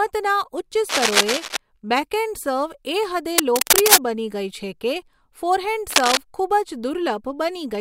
રમતના ઉચ્ચ સ્તરોએ, બેકહેન્ડ સર્વ એ હદે લોકપ્રિય બની ગઈ છે કે ફૉરહેન્ડ સર્વ ખૂબ જ દુર્લભ બની ગઈ